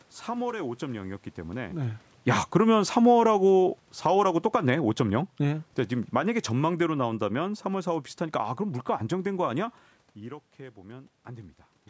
3월에 5.0이었기 때문에 네. 야, 그러면 3월하고 4월하고 똑같네. 5.0. 예. 근데 지금 만약에 전망대로 나온다면 3월, 4월 비슷하니까 아, 그럼 물가 안정된 거 아니야? 이렇게 보면 안 됩니다.